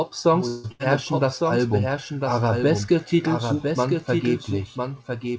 Moderne Pop-Songs beherrschen das Album, Arabeske-Titel sucht man vergeblich.